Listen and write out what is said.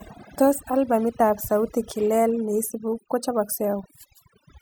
Tos' albamitap sauti kilel ne isibu ko choboksei au